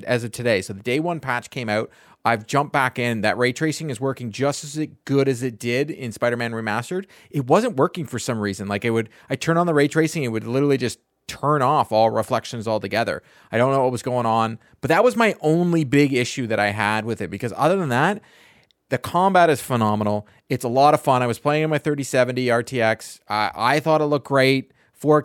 as of today. So the day one patch came out. I've jumped back in. That ray tracing is working just as good as it did in Spider-Man Remastered. It wasn't working for some reason. Like it would, I turn on the ray tracing, it would literally just turn off all reflections altogether. I don't know what was going on, but that was my only big issue that I had with it because other than that, the combat is phenomenal. It's a lot of fun. I was playing in my 3070 RTX. I, I thought it looked great.